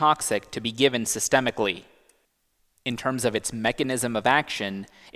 toxic to be given systemically. In terms of its mechanism of action,